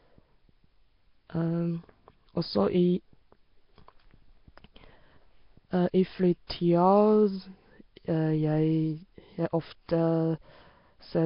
Og så i i fritida je jeg jeg ofte ser